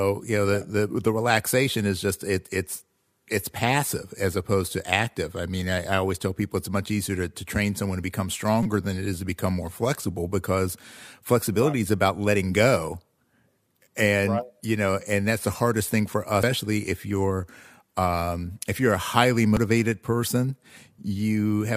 you know the the, the relaxation is just it it's it's passive as opposed to active. I mean, I, I always tell people it's much easier to, to, train someone to become stronger than it is to become more flexible because flexibility right. is about letting go. And right. you know, and that's the hardest thing for us, especially if you're um, if you're a highly motivated person, you have